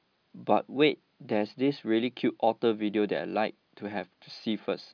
but wait there's this really cute otter video that like to have to see first